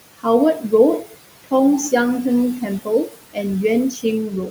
Howard Road Tong Sian Tng Temple and Yuan Ching Road